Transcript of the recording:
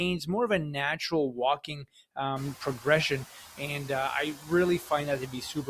more of a natural walking um, progression, and uh, I really find that to be super